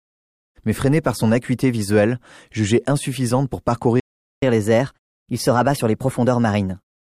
Mais freiné par son acuité visuelle, jugée insuffisante pour parcourir les airs, il se rabat sur les profondeurs marines.